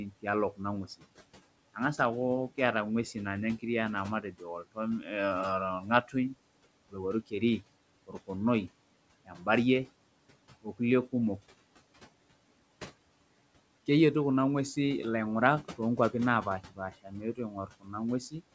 tialo kuna ng'uwesin, eng'asa aaku kiata ing'uwesin naanya inkirik anaa matejo olng'atuny ,olowuaru kerii, orkonoi ,embarie oo kulie kumok, keyietu Kuna ng'uwesin ilaing'urak toonkwapin naapashi paasha meetu aing'orr kuna ng'uesin